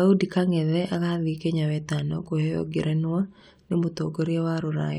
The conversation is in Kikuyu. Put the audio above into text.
Daudi kang'ethe agathiĩ Kenya wetano kuheo ngerenwa nĩ mũtongoria wa rũraya